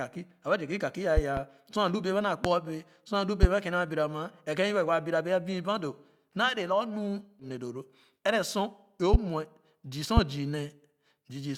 kaki aba zü ka ikaki nua yaah sor a lu bee ama naa kpua bee sor a nu bee a bii banh doo naa le lorgor nu nee doo lo ɛrɛ sor nee